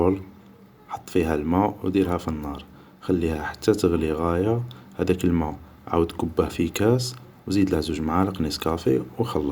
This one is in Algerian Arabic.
حط فيها الماء و ديرها في النار خليها حتى تغلي غاية هداك الماء كبه في كاس وزيدله زوج معالق ناسكافي وخلط